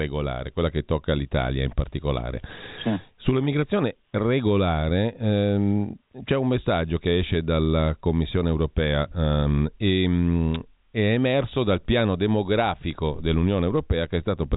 irregolare, quella che tocca all'Italia in particolare. Sì. Sull'immigrazione regolare ehm, c'è un messaggio che esce dalla Commissione europea ehm, e mm, è emerso dal piano demografico dell'Unione Europea che è stato